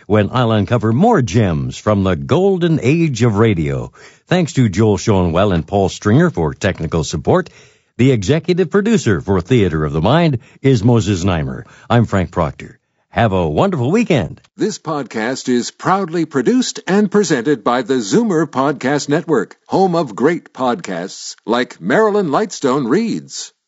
when I'll uncover more gems from the golden age of radio. Thanks to Joel Schoenwell and Paul Stringer for technical support. The executive producer for Theater of the Mind is Moses Znaimer. I'm Frank Proctor. Have a wonderful weekend. This podcast is proudly produced and presented by the Zoomer Podcast Network, home of great podcasts like Marilyn Lightstone Reads,